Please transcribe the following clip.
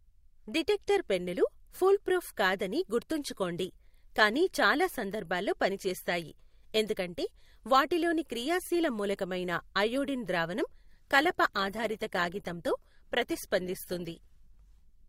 Detector పెన్నులు foolproof కాదని గుర్తుంచుకోండి, కానీ చాలా సందర్భాల్లో పనిచేస్తాయి ఎందుకంటే వాటిలోని క్రియాశీల మూలకమైన అయోడిన్ ద్రావణం కలప ఆధారిత కాగితంతో ప్రతిస్పందిస్తుంది.